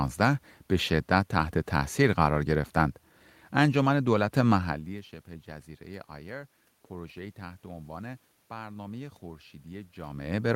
به شدت تحت تاثیر قرار گرفتند. انجمن دولت محلی شبه جزیره آیر پروژه‌ای تحت عنوان برنامه خورشیدی جامعه به